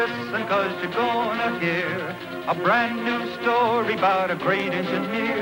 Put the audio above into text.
listen, cause you're gonna hear a brand new story about a great engineer.